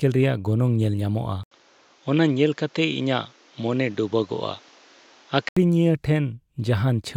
ᱨᱮᱭᱟᱜ ᱜᱚᱱᱚᱝ ᱧᱮᱞᱧᱟᱢᱚᱜᱼᱟ, ᱚᱱᱟ ᱧᱮᱞ ᱠᱟᱛᱮ ᱤᱧᱟᱹᱜ ᱢᱚᱱ ᱰᱩᱵᱟᱹᱜᱚᱜᱼᱟ ᱾ ᱟᱹᱠᱷᱨᱤᱧᱤᱭᱟᱹ ᱴᱷᱮᱱ ᱡᱟᱦᱟᱱ ᱪᱷᱟᱹᱲ